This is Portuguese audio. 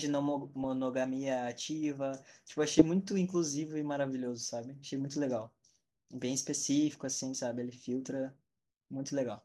de não mo- monogamia ativa. Tipo, achei muito inclusivo e maravilhoso, sabe? Achei muito legal bem específico, assim, sabe? Ele filtra muito legal.